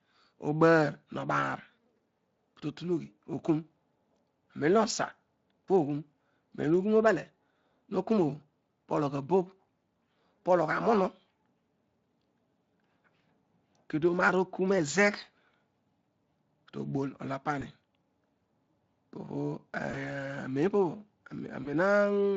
obaar no obaar keto tulighi okun nelo hosa poghun, nelo ughun ubele noku nobho pologh abobh pologh anunu keto naar okun ezeegh kuto boll ologh ta pani anen an